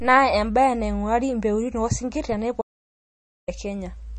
naa ebae naingurari impeutin oo sinkir te naiposha te kenya